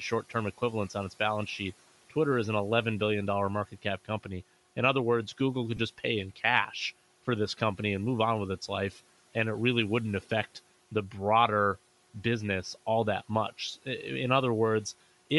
short-term equivalents on its balance sheet. Twitter is an 11 billion dollar market cap company. In other words, Google could just pay in cash for this company and move on with its life and it really wouldn't affect the broader business all that much. In other words, if